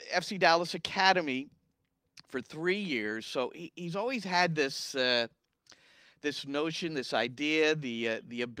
FC Dallas Academy for three years. So he, he's always had this uh, this notion, this idea, the uh, the